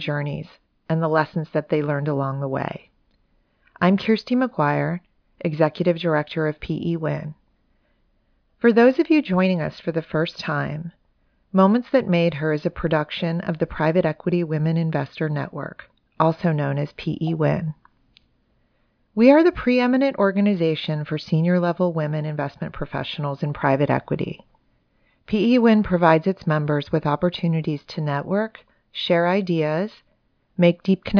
journeys and the lessons that they learned along the way. I'm Kirsty McGuire, Executive Director of PE Win. For those of you joining us for the first time, Moments That Made Her is a production of the Private Equity Women Investor Network also known as PEWIN. We are the preeminent organization for senior level women investment professionals in private equity. PEWIN provides its members with opportunities to network, share ideas, make deep